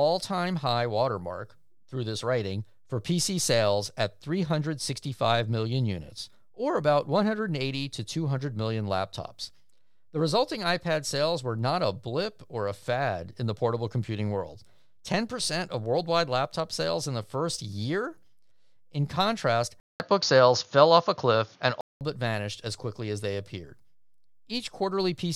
all time high watermark through this writing for PC sales at 365 million units, or about 180 to 200 million laptops. The resulting iPad sales were not a blip or a fad in the portable computing world. 10% of worldwide laptop sales in the first year? In contrast, netbook sales fell off a cliff and all but vanished as quickly as they appeared. Each quarterly PC